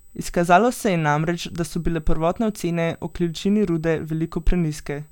Izkazalo se je namreč, da so bile prvotne ocene o količini rude veliko prenizke.